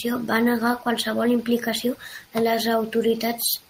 va negar qualsevol implicació de les autoritats